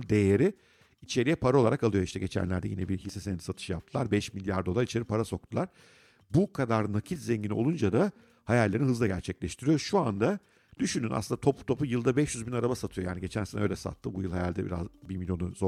değeri içeriye para olarak alıyor işte geçenlerde yine bir hisse senedi satışı yaptılar. 5 milyar dolar içeri para soktular. Bu kadar nakit zengin olunca da hayallerini hızla gerçekleştiriyor. Şu anda düşünün aslında topu topu yılda 500 bin araba satıyor. Yani geçen sene öyle sattı. Bu yıl herhalde biraz 1 milyonu